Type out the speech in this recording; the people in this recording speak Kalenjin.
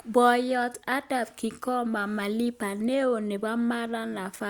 Poiyot Adam Kigoma Malima neoo nepo Mara